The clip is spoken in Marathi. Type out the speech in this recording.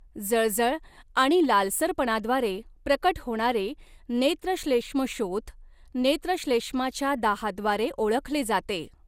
जळजळ आणि लालसरपणाद्वारे प्रकट होणारे नेत्रश्लेष्मशोथ नेत्रश्लेष्माच्या दाहाद्वारे ओळखले जाते.